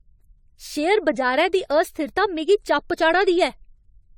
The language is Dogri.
शेयर बजारै दी अस्थिरता मिगी चप चाढ़ा दी ऐ!